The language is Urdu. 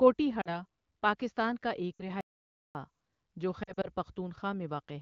کوٹیہڑہ پاکستان کا ایک رہائشی جو خیبر پختونخوا میں واقع